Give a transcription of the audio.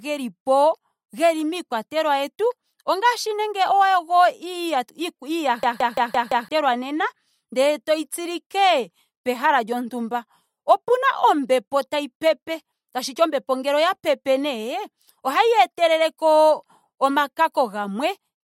geli gelipo. geli miikwatelwa yetu. ongaashi onenge owa yogo iiyaha iikwatelwa nena. ndele taoyi tsikike pehala lyontumba opena ombepo tayi pepe. Tashiti ngele ombepo oya pepe nee ohayi eteleleko omakako gamwe